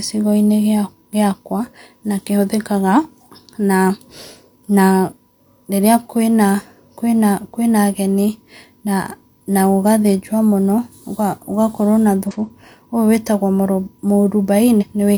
gĩcigo-inĩ gĩakwa na kĩhũthĩkaga na na rĩrĩa kwĩna kwĩna kwĩna ageni na gũgathĩnjwo mũno, gũgakorwo na thubu. Ũyũ wĩĩtagwo mũrubaine, nĩ